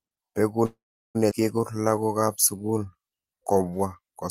Bekunet kekur lakok ab sukul kobwa